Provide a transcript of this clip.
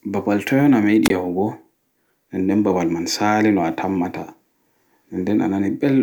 Baɓal toi on ameɗi yahugo nɗe nɗe ɓaɓal mai saali no a tammata nɗen a nani ɓelɗum